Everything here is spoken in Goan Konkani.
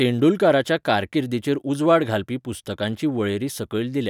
तेंडुलकाराच्या कारकिर्दीचेर उजवाड घालपी पुस्तकांची वळेरी सकयल दिल्या